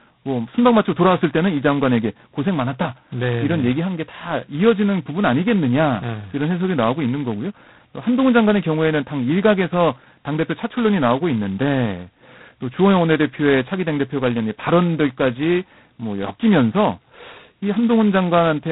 마치고 순방 마치고 돌아왔을 때는 이 장관에게 고생 많았다 네. 이런 네. 얘기한 게 다 이어지는 부분 아니겠느냐 네. 이런 해석이 나오고 있는 거고요. 또 한동훈 장관의 경우에는 당 일각에서 당 대표 차출론이 나오고 있는데 또 주호영 원내대표의 차기 당 대표 관련이 발언들까지 뭐 엮이면서 이 한동훈 장관한테